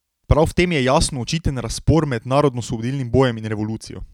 Prav v tem je jasno očiten razpor med narodnoosvobodilnim bojem in revolucijo.